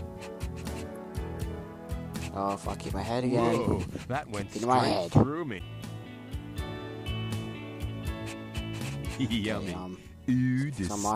Oh, if I keep my head again. Whoa, that went straight my head. through me. Yummy. Okay, um, Ooh, so I'm